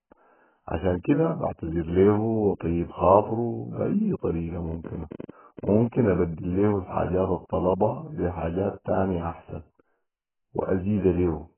عشان كده بعتزر ليه واطيب خاطره باي طريقه ممكنه وممكن ابدل ليه الحاجه الطلبها بي حاجه تانيه احسن وازيدها ليه